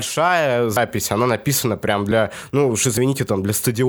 большая запись, она написана прям для, ну уж извините, там, для